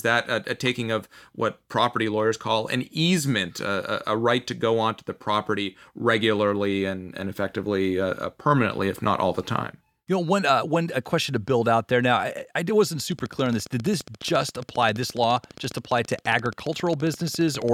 that a, a taking of what property lawyers call an easement, a, a, right to go onto the property regularly and, and effectively, uh, uh permanently, if not all the time? You know, one uh, one a question to build out there. Now, I, I wasn't super clear on this. Did this just apply? This law just apply to agricultural businesses, or